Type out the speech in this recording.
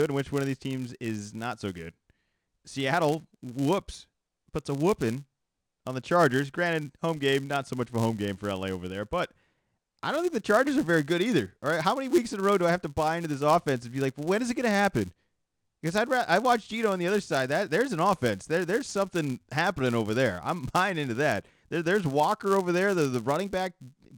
and which one of these teams is not so good? Seattle whoops puts a whooping on the Chargers. Granted, home game, not so much of a home game for LA over there, but I don't think the Chargers are very good either. All right, how many weeks in a row do I have to buy into this offense and be like, well, when is it going to happen? Because I'd ra- I watched Geno on the other side. That there's an offense. There there's something happening over there. I'm buying into that. There there's Walker over there. The the running back